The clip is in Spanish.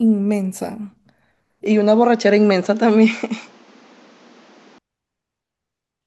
inmensa y una borrachera inmensa también.